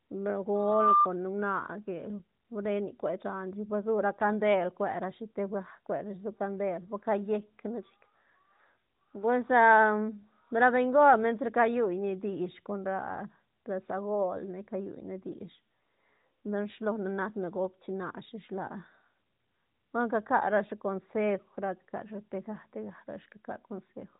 ra göl con huana que re nic cue shan chic basu ra gandel cuera shi teb ga cuera shi rsu gandel ba callec chic pues ra bengol mientras ca yuy ni dich con ra- ra sagol ne ca yuy ne dich don shilo ne nac ne guc china shisla don cacara shi conseuj ra cacara shi tega- tega rashi caca conseuj